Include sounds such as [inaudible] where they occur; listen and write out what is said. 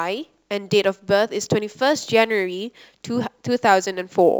Y and date of birth is twenty first January two [unintelligible] two thousand and four